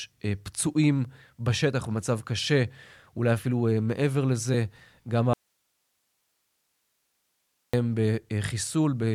אה, פצועים בשטח במצב קשה, אולי אפילו אה, מעבר לזה. גם מסתיים בחיסול,